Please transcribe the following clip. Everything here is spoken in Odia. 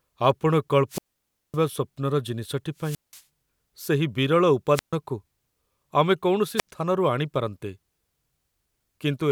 ଆପଣ କଳ୍ପନା ସ୍ୱପ୍ନର ଜିନିଷଟି ସେହି ବିରଳ ଉପାଦାନକୁ ଆମେ କୌଣସି ସ୍ଥାନରୁ ଆଣିପାରନ୍ତେ, କିନ୍ତୁ